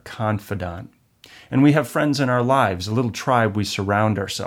confidant, and we have friends in our lives, a little tribe we surround ourselves